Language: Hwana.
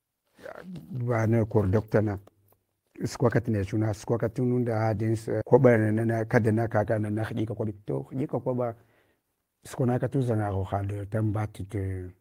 vana kor dakutana sukwakat nechuna, sukwa ka tininda dan kwaɓa nana kada na kaka nana indka kwaɓin to hiɗiko kwaɓa sukwanaka tudʒangagho haɗ dambat